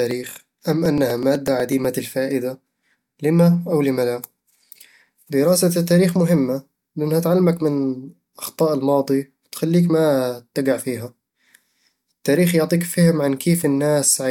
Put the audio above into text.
التاريخ، أم أنها مادة عديمة الفائدة؟ لِمَ أو لِمَ لا؟ دراسة التاريخ مهمة، لأنها تعلمك من أخطاء الماضي وتخليك ما تقع فيها التاريخ يعطيك فهم عن كيف الناس